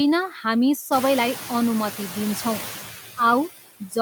होइन हामी सबलाई अनुमति दिन्छौँ, आऊ, जप।